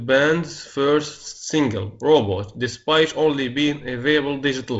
band's first single, "Robot", despite only being available digitally.